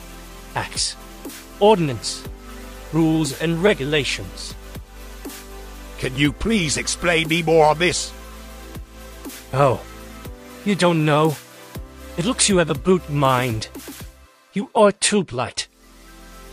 Acts, ordinance, rules and regulations. Can you please explain me more on this? Oh, you don't know? It looks you have a boot mind. You are too blight.